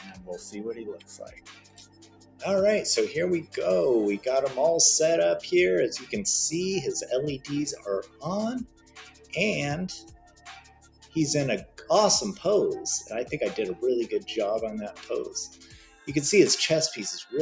and we'll see what he looks like. All right, so here we go. We got him all set up here. As you can see, his LEDs are on and he's in an awesome pose. And I think I did a really good job on that pose. You can see his chest piece is